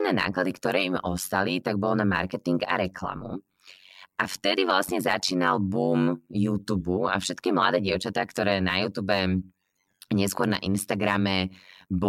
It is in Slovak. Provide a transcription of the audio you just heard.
náklady, ktoré im ostali, tak bolo na marketing a reklamu. A vtedy vlastne začínal boom YouTube a všetky mladé dievčatá, ktoré na YouTube neskôr na Instagrame